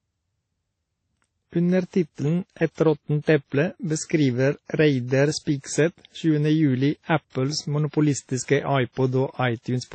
Under tittelen «Et råttent eple» beskriver Reidar Spigseth 7. juli Apples monopolistiske iPod- og